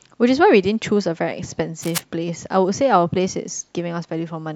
which is why we didn't choose a very expensive place I would say our place is giving out spending for